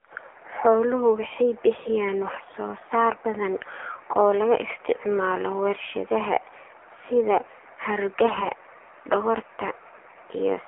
Xooluhu waxay bixiyaan waxsoosaar badan oo laga isticmaalo warshadaha sida hargaha, dhogorta, iyo